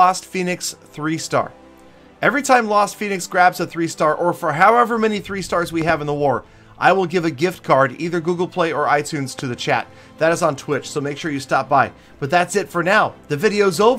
Lost Phoenix three star. Every time Lost Phoenix grabs a three star, or for however many three stars we have in the war, I will give a gift card, either Google Play or iTunes, to the chat. That is on Twitch, so make sure you stop by. But that's it for now. The video's over.